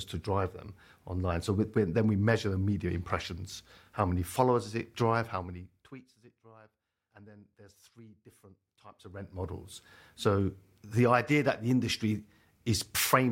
to drive them online? So then we measure the media impressions. How many followers does it drive? How many tweets does it drive? And then there's three different types of rent models. So the idea that the industry is framing